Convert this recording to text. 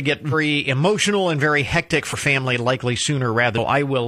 get very emotional and very hectic for family, likely sooner rather I will